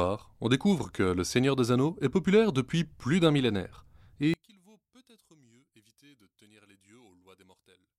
soir, on découvre que Le Seigneur des Anneaux est populaire depuis plus d'un millénaire, et qu'il vaut peut-être mieux éviter de tenir les dieux aux lois des mortels.